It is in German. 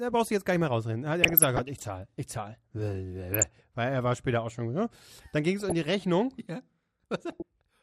da brauchst du jetzt gar nicht mehr rausreden. Er Hat ja gesagt, ich zahl, ich zahl. Weil er war später auch schon, ne? Dann ging es um die Rechnung. Ja. Was?